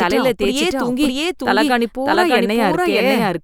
தலைல தேய்ச்சிட்டு அப்படியே தூங்கி தலைகாணி பூரா எண்ணெயா